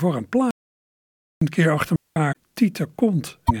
voor een plaatje? keer achter elkaar Tite Kont zingen.